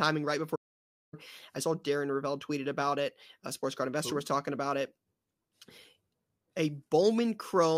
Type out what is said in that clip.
timing right before I saw Darren Rovell tweeted about it. A sports card investor was talking about it. A Bowman Chrome